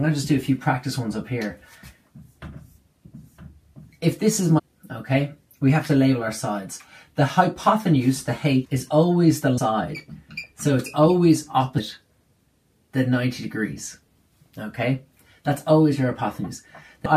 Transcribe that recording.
going to just do a few practice ones up here. If this is my okay, we have to label our sides. The hypotenuse, the H, is always the side. So it's always opposite the 90 degrees, okay? That's always your hypotenuse. The I